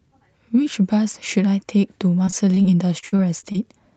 which bus should I take to Marsiling Industrial Estate